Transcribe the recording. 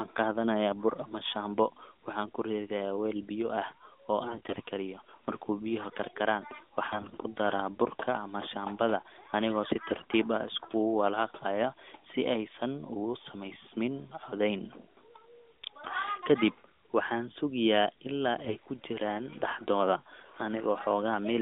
qaadanayaa bur ama shaambo. Waxaan ku ridayaa weel biyo ah oo aan karkariyo. Marka biyuhu karkaraan, waxaan ku daraa burka ama shaambada, anigoo si tartiib ah u isku walaaqaya si aysan ugu samaysmin codayn. Kadib, waxaan sugiyaa ilaa ay ku jiraan dhexdooda, anigoo xoogaa milix